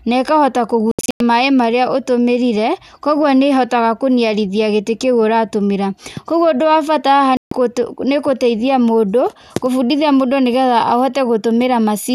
na ĩkahota kugucia maĩ marĩa ũtũmĩrire, kwoguo nĩ ĩhotaga kũniarithia gĩtĩ kĩu ũratũmĩra. Kwoguo ũndũ wa bata haha nĩ gũteithia mũndũ kũbundithia mũndũ nĩgetha ahote gũtũmĩra macini